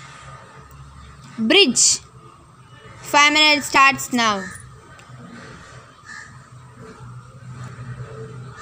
bridge five minute starts now